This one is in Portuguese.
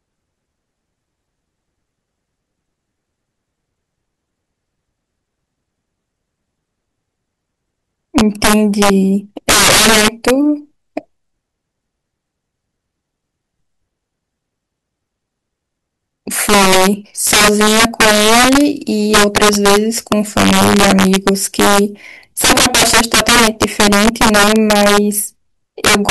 Entendi. É, é muito. Fui sozinha com ele e outras vezes com família, amigos, que são propostas totalmente diferentes, né? Mas eu